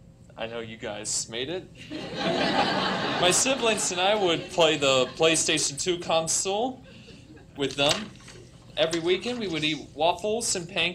I know you guys made it. My siblings and I would play the PlayStation 2 console with them. Every weekend, we would eat waffles and